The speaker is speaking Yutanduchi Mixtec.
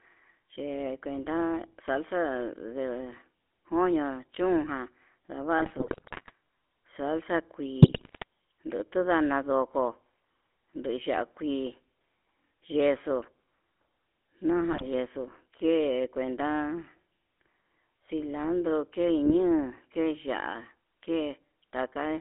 ye'e kuenta salsa de koño chún ján, ndavaxu salsa kuii nduu tundana ndoko nde ya'a kuii yexo'o naján yexo'o kee kuenta cilandro ke'e iña'a ke'a ya'á ke taka